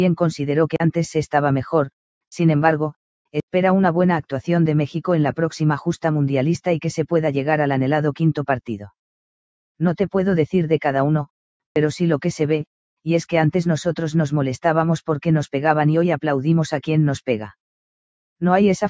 consideró que antes se estaba mejor, sin embargo, espera una buena actuación de México en la próxima justa mundialista y que se pueda llegar al anhelado quinto partido. No te puedo decir de cada uno, pero sí lo que se ve, y es que antes nosotros nos molestábamos porque nos pegaban y hoy aplaudimos a quien nos pega. No hay esa